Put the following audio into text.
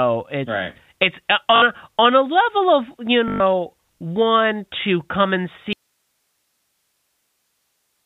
So, it's right. it's uh, on a on a level of, you know, 1 to come and see.